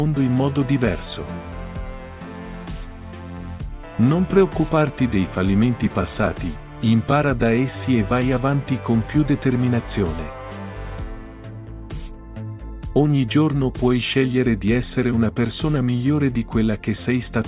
mondo in modo diverso. Non preoccuparti dei fallimenti passati, Impara da essi e vai avanti con più determinazione. Ogni giorno puoi scegliere di essere una persona migliore di quella che sei stata